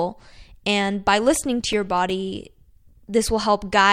And by listening to your body, this will help guide